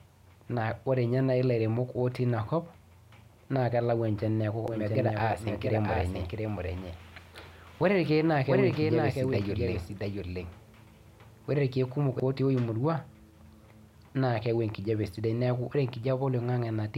Naa ore ninye naai ilairemok otii inakop naa kelau enchna neeku megira aas enkiremore enye. Ore irkiek naa keyau enkijape sidai oleng, ore irkiek kumok otii emurwa naa keyau enkijape sidai oleng neeku enkijape oloing'ang'e natii